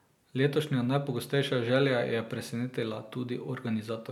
Letošnja najpogostejša želja je presenetila tudi organizatorje.